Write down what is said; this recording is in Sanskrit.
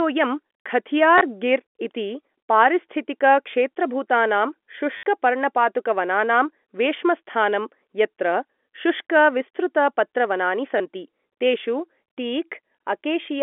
खथियार गिर् इति पारिस्थितिकक्षेत्रभूतानां शुष्कपर्णपातुकवनानां वेश्मस्थानम्, यत्र शुष्क विस्तृतपत्रवनानि सन्ति, तेषु टीक्, अकेशिया